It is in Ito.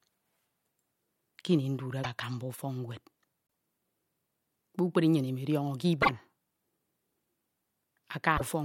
kim ndude akamba ufok nued kpukpru nnyin imidiọñọ ete ke iban